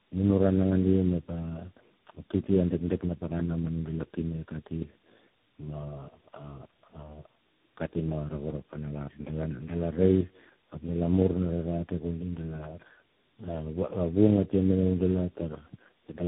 nunuran nangandi mep a kiti a dekdek na pakana na nun dala kine kati ma kati ma rakarakana lar. Dala dala rei ap dala mur na rarate kondi, dala wung atia mene hu dala tar dala